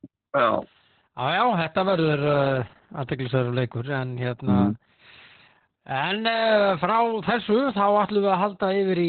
Já Já, já, þetta verður uh, aðteglisverður leikur en hérna mm. en uh, frá þessu þá ætlum við að halda yfir í